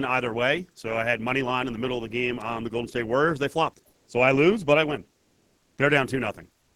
either way. So I had money line in the middle of the game on the Golden State Warriors. They flopped. So I lose, but I win. They're down 2 nothing,